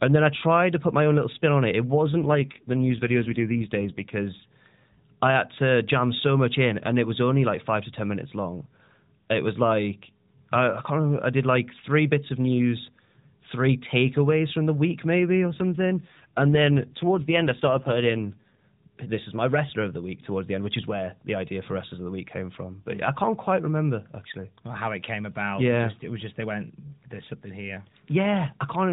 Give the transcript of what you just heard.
and then I tried to put my own little spin on it. It wasn't like the news videos we do these days because I had to jam so much in, and it was only like five to ten minutes long. It was like I, I can't remember. I did like three bits of news, three takeaways from the week, maybe or something. And then towards the end, I started putting in this is my wrestler of the week towards the end, which is where the idea for wrestlers of the week came from. But I can't quite remember actually well, how it came about. Yeah, it, just, it was just they went there's something here. Yeah, I can't